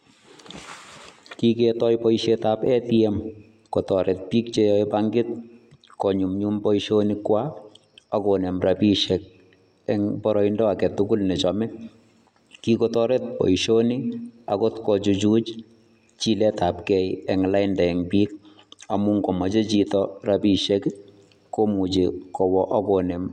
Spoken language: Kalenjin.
kigetoi boisiet ab ATM kotoret biik cheyoe bankit, konyumyum boisionikwa ak konem rabishiek en boroindo agetugun nechome, kigotoret boishioni agot kochuchuj jiletabge eng lainda en biik amun komoche jito rabishiek i komuche kowoak konem